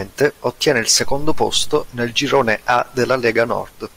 seguente ottiene il secondo posto del Girone A della Lega Nord.